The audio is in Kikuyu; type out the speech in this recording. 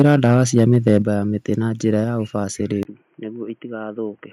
ndawa cia mĩthemba ya mĩtĩ na njĩra ya ũbacĩrĩru nĩguo ũtigathũke.